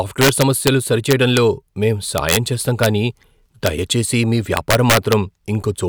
software సమస్యలు సరిచేయడంలో మేం సాయం చేస్తాం కానీ దయచేసి మీ వ్యాపారం మాత్రం ఇంకో